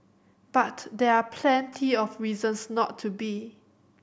but there are plenty of reasons not to be